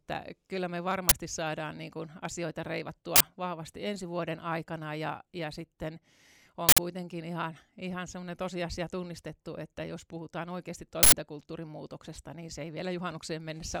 että kyllä me varmasti saadaan niin kuin, asioita reivattua vahvasti ensi vuoden aikana ja, ja sitten on kuitenkin ihan, ihan semmoinen tosiasia tunnistettu, että jos puhutaan oikeasti toimintakulttuurin muutoksesta, niin se ei vielä juhannukseen mennessä